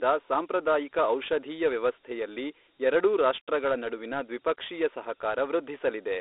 ಸಾಂಪ್ರದಾಯಿಕ ಔಷಧೀಯ ವ್ಯವಸ್ಥೆಯಲ್ಲಿ ಎರಡೂ ರಾಷ್ಟ್ರಗಳ ನಡುವಿನ ದ್ವಿಪಕ್ಷೀಯ ಸಹಕಾರ ವೃದ್ಧಿಸಲಿದೆ.